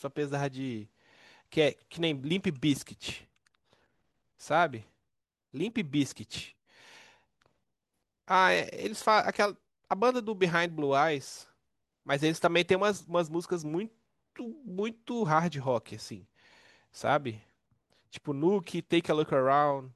apesar de que é que nem Limp Bizkit, sabe? Limp Bizkit. Ah, é, eles falam aquela a banda do Behind Blue Eyes, mas eles também têm umas, umas músicas muito muito hard rock assim, sabe? Tipo Nuke, Take a Look Around,